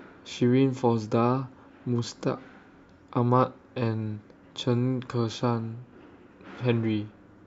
Shirin Fozdar Mustaq Ahmad and Chen Kezhan Henri